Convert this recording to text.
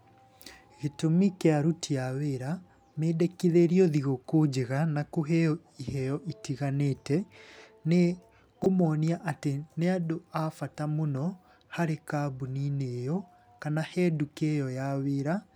Gĩtũmi kĩa aruti a wĩra, mendekithĩrio thigũkũ njega na kũheo iheo itiganĩte, nĩ kũmonia atĩ nĩ andũ a bata mũno, harĩ kambuni-inĩ ĩyo kana he nduka ĩyo ya wĩra,